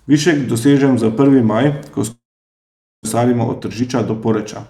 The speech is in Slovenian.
Višek dosežem za prvi maj, ko s kolesarimo od Tržiča do Poreča.